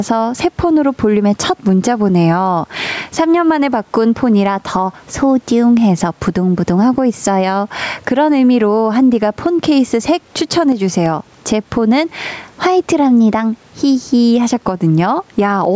받아서 새 폰으로 볼륨에 첫 문자 보내요. 3년 만에 바꾼 폰이라 더 소중해서 부둥부둥 하고 있어요. 그런 의미로 한디가 폰 케이스 색 추천해주세요. 제 폰은 화이트랍니다. 히히 하셨거든요. 야,